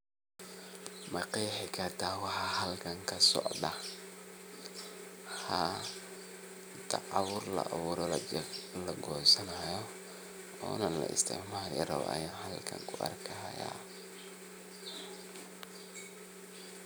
Ma qeexi kartaa waxaa halkan kasocdaa. Haa daacuur la abuuray oo lagoosanayo oo na laisticmaali rabo Ayan halkan kuarkaayaa.